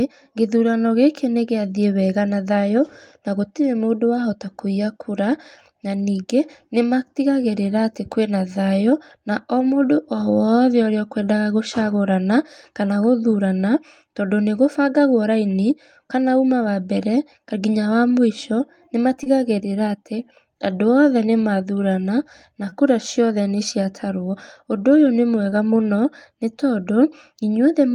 gĩthurano gĩkĩ nĩgiathiĩ wega na thayũ na gũtirĩ mũndũ wahota kũiya kura, na ningĩ nĩ matigagĩrĩra atĩ kwĩ na thayũ, na o mũndũ o wothe ũrĩa ũkwendaga gũcagũrana kana gũthuurana, tondũ nĩ gũbangagwo raini kana auma wa mbere nginya wa mũico nĩ matigagĩrĩra atĩ andũ othe nĩ mathurana na kura ciothe nĩ ciatarwo, ũndũ ũyũ nĩ mwega mũno nĩ tondũ, inyuothe